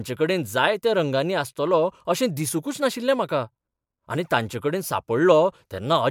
तांचेकडेन जायत्या रंगांनी आसतलो अशें दिसूंकच नाशिल्लें म्हाका आनी तांचेकडेन सांपडलो तेन्ना